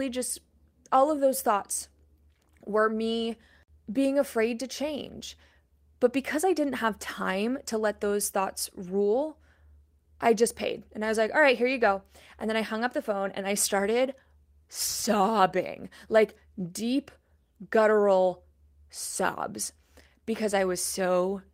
just all of those thoughts were me being afraid to change. But because I didn't have time to let those thoughts rule, I just paid. And I was like, all right, here you go. And then I hung up the phone and I started sobbing, like deep, guttural sobs, because I was so